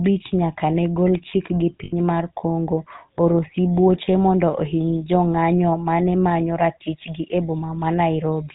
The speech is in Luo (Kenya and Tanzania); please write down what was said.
abich nyaka ne gol chik gi piny mar Kongo oro sibuoche mondo ohiny jong'anyo manemanyo ratichgi e boma ma Nairobi